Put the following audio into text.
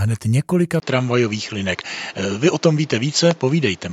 hned několika tramvajových linek. E, vy o tom víte více, povídejte,